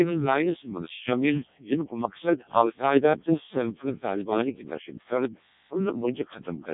لاینَس منٛز شٲمِل، ییٚمیُوک مقصد القاعِدہ تہٕ سٲبقہٕ طالِبانٕکہِ دہشت گرٕد مُلہٕ مۄنٛجہِ ختم